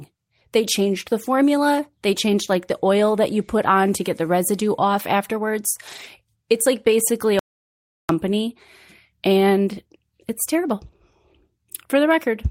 They changed the formula. They changed like the oil that you put on to get the residue off afterwards. It's like basically a company. And it's terrible. For the record,